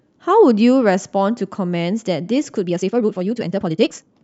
how would you respond to comments that this could be a safer route for you to enter politics